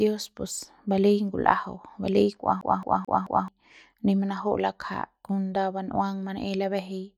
dios balei ngul'ajau balei kua ni manaju'u lakajat kon nda bamnguang manei labejei